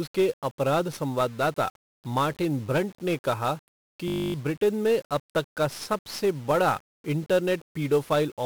के अपराध संवाददाता मार्टिन ब्रंट ने कहा कि ब्रिटेन में अब तक का सबसे बड़ा इंटरनेट पीडोफ़ाइल